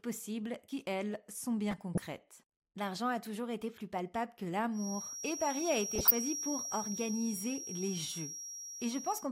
possibles qui, elles, sont bien concrètes. L'argent a toujours été plus palpable que l'amour. Et Paris a été choisi pour organiser les jeux. Et je pense qu'on